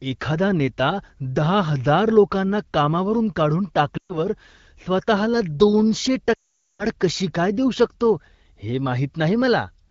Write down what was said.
एखादा नेता दहा हजार लोकांना कामावरून काढून टाकल्यावर स्वतःला दोनशे कशी काय देऊ शकतो हे माहीत नाही मला.